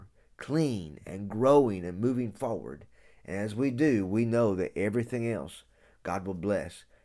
clean, and growing and moving forward. And as we do, we know that everything else God will bless